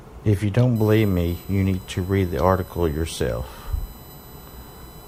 If you don't believe me, you need to read the article yourself